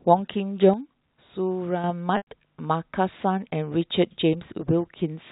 Wong Kin Jong Suratman Markasan and Richard James Wilkinson